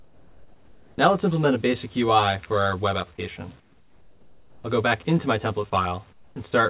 Now let's implement a basic UI for our web application. I'll go back into my template file and start